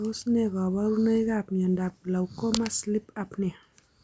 Tos ne kaborunoikab miondop glaucoma sleep apnea?